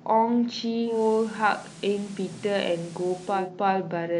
Owyang Chi Ho Hak Ean Peter and Gopal